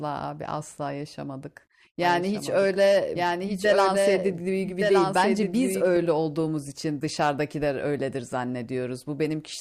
abi asla yaşamadık. Yani hiç öyle bize lanse edildiği gibi değil. Bence biz öyle olduğumuz için dışarıdakiler öyledir zannediyoruz. Bu benim